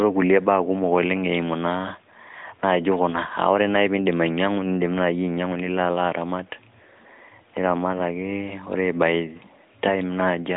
kulie baa kumok eimu naa naaji kuna ore nai piidim ainyangu nilo alo aramat naji kuna ore by time naaji